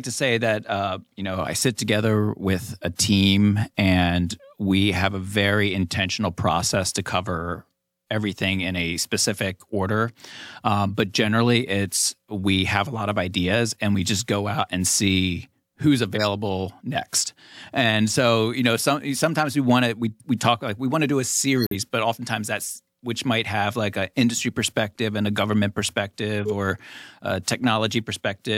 to say that, uh, you know, I sit together with a team and we have a very intentional process to cover everything in a specific order. Um, but generally, it's we have a lot of ideas and we just go out and see who's available next. And so, you know, some, sometimes we want to we we talk like we want to do a series, but oftentimes that's which might have like an industry perspective and a government perspective or a technology perspective